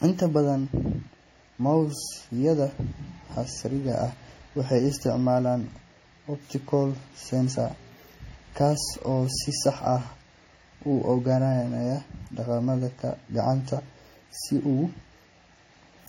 Inta badan mouse-yada casriga ah waxay isticmaalaan optical sensor, kaas oo si sax ah u ogaanaya dhaqdhaqaaqa gacanta si uu ugu